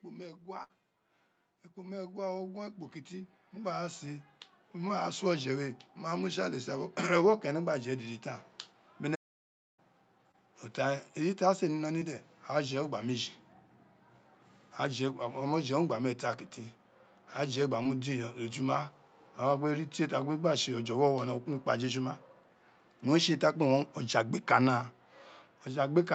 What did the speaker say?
méé gua ekpo méé gua ne, ogun, ekpo kito iwo gba ra see, mo gha ra suofe we, ma. untsi ake tsi rabọbọ ewo kan ene, gba je dede tan bene o tan ren. eyi ta se iloli de a je wu gba meji a mo je wun gba mééta kiti a jewun mu de ejuma, awa kpe ti tse ta kpe gba ara tse. Ofe ọwọwọ ni ukpaja wjuma owun re tse ta kpe wun oje agbi kuna ojea kinu